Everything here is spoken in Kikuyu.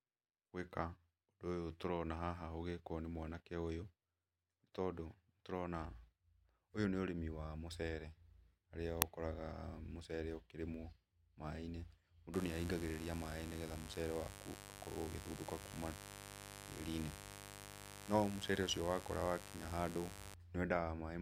gwĩka ũndũ ũyũ tũrona haha ũgĩkwo nĩ mwanake ũyũ, nĩ tondũ nĩ tũrona ũyũ nĩ ũrĩmi wa mũcere, harĩa ũkoraga mũcere ũkĩrĩmwo maĩ-inĩ. Mundũ nĩ ahingagĩrĩria maĩ nĩgetha mũcere waku ũkorwo ũgĩthundũka kuma tĩri-inĩ. No mũcere ũcio wakũra wakinya handũ, nĩ wendaga maĩ